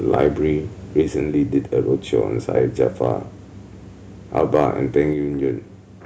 library recently did a roadshow on Syed Jaafar Albar and Peng Yuyun